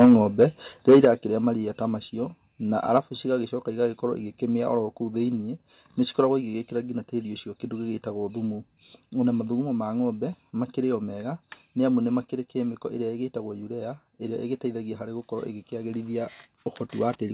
No ng'ombe rĩrĩa irakĩrĩa maria ta macio, na alafu cigagĩkorũo igĩkĩmĩa o kũu thĩiniĩ nĩ cikoragũo igĩgĩkĩra nginya tĩri ũcio kĩndũ gĩtagũo thumu. Ona mathugumo ma ng'ombe, makĩrĩ o mega nĩ amu nĩ makĩrĩ chemical ĩrĩa ĩgĩtagwo urea ĩrĩa ĩgĩteithagia harĩ gũkorũo ĩgĩkĩagĩrithia ũhoti wa tĩri